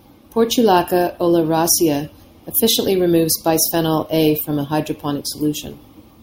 "Portulaca oleracea" efficiently removes bisphenol A from a hydroponic solution.